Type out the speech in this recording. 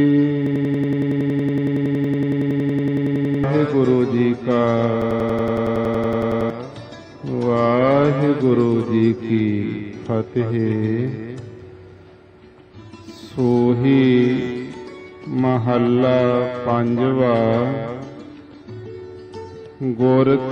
ਵਾਹਿਗੁਰੂ ਜੀ ਕੀ ਫਤਿਹ ਸੋਹੀ ਮਹੱਲਾ ਪੰਜਵਾ ਗੁਰ